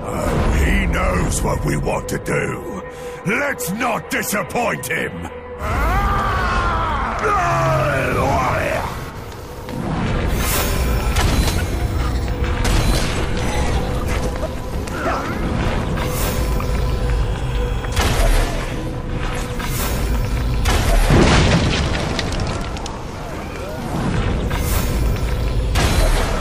Oh, he knows what we want to do. Let's not disappoint him! Ah!